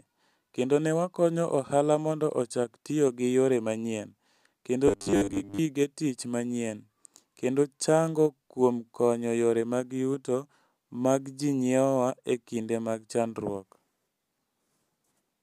kendo ne wakonyo ohala mondo ochak tiyo gi yore manyien, kendo tiyo gi gige tich manyien, kendo chango kuom konyo yore mag yuto mag jonyiewowa e kinde mag chandruok".